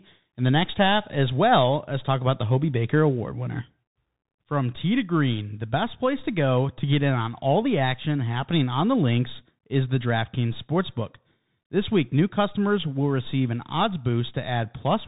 in the next half, as well as talk about the Hobey Baker Award winner. From tea to green, the best place to go to get in on all the action happening on the links – is the DraftKings Sportsbook. This week, new customers will receive an odds boost to add plus